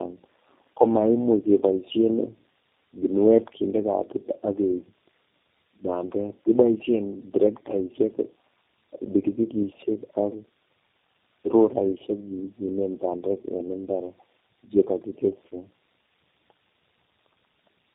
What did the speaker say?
komaimuch keboishen chenyigisen kinuet kinde kaatit iih ak keiib bandeek, kiboishen terettaishek, pikipikishek ak rulaishek keibunen bandeek en imbaar chegogigese